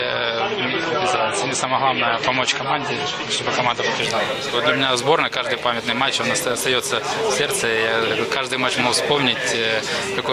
без разницы. Мне самое главное помочь команде, чтобы команда побеждала. Вот для меня сборная, каждый памятный матч, он остается в сердце. Я каждый матч могу вспомнить, э, какой